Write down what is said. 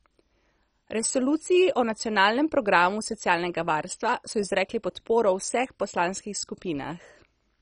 Resoluciji o nacionalnem programu socialnega varstva so izrekli podporo v vseh poslanskih skupinah.